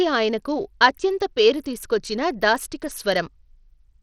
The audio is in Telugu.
ఆయనకు అత్యంత పేరు తీసుకొచ్చిన దాష్టీక స్వరం.